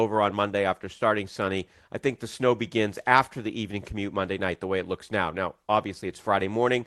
over on Monday after starting sunny. I think the snow begins after the evening commute Monday night, the way it looks now. Now, obviously, it's Friday morning.